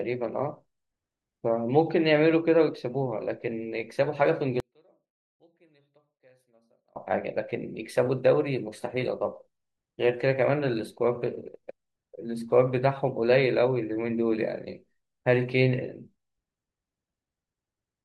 تقريبا اه فممكن يعملوا كده ويكسبوها لكن يكسبوا حاجة في إنجلترا ممكن يخطفوا كاس مثلا أو حاجة لكن يكسبوا الدوري مستحيل طبعا غير كده كمان السكواد السكواد بتاعهم قليل أوي اليومين دول يعني هاري كين